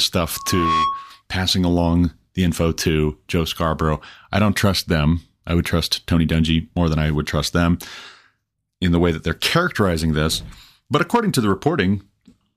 stuff to passing along the info to Joe Scarborough. I don't trust them. I would trust Tony Dungy more than I would trust them in the way that they're characterizing this. But according to the reporting